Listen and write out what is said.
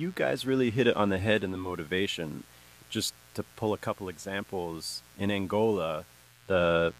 you guys really hit it on the head in the motivation. Just to pull a couple examples, in Angola, the